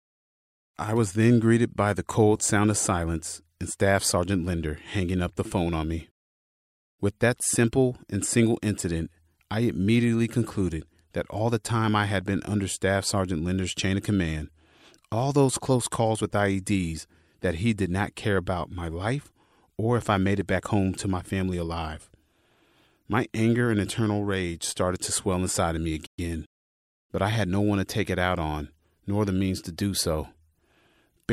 I was then greeted by the cold sound of silence and Staff Sergeant Linder hanging up the phone on me. With that simple and single incident, I immediately concluded that all the time I had been under Staff Sergeant Linder's chain of command, all those close calls with IEDs that he did not care about my life or if I made it back home to my family alive. My anger and internal rage started to swell inside of me again, but I had no one to take it out on, nor the means to do so.